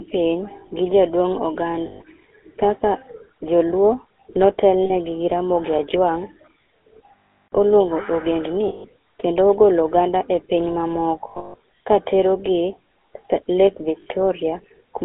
piny, gi jaduong oganda kaka joluo ne otel ne gi gi ramogi Ajwang' oluongo ogendni kendo ogolo oganda e piny ma moko ka tero gi lake Victoria kuma